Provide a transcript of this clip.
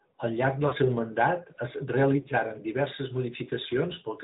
Al llarg del seu mandat es realitzaren diverses modificacions pel